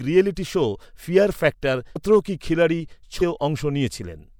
Reality show Fear Factor, Khatron Ke Khiladi ছয়তেও অংশ নিয়েছিলেন।